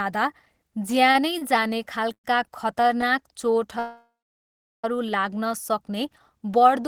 जाँदा, ज्यानै जाने खालका खतरनाक चोटहरू लाग्न सक्ने बढ्दो